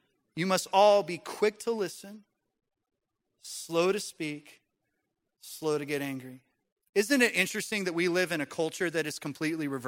You must all be quick to listen, slow to speak, slow to get angry. Isn't it interesting that we live in a culture that has completely